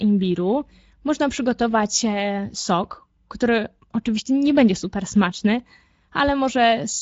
imbiru można przygotować e, sok, który oczywiście nie będzie super smaczny, ale może z,